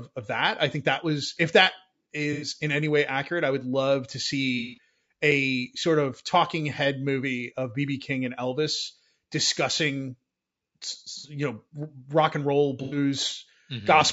of that. I think that was if that is in any way accurate, I would love to see a sort of talking head movie of BB King and Elvis discussing you know rock and roll blues mm-hmm. gospel